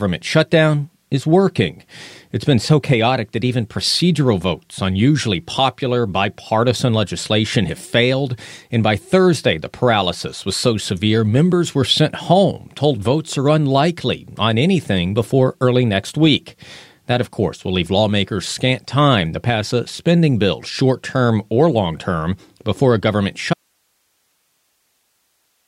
government shutdown is working. It's been so chaotic that even procedural votes on usually popular bipartisan legislation have failed. And by Thursday, the paralysis was so severe, members were sent home, told votes are unlikely on anything before early next week. That, of course, will leave lawmakers scant time to pass a spending bill, short term or long term, before a government shutdown